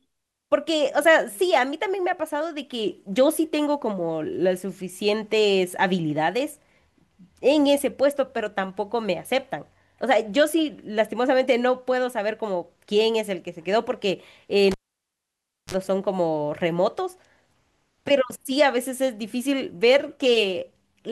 Porque, o sea, sí, a mí también me ha pasado de que yo sí tengo como las suficientes habilidades en ese puesto, pero tampoco me aceptan. O sea, yo sí, lastimosamente, no puedo saber como quién es el que se quedó, porque eh, son como remotos, pero sí a veces es difícil ver que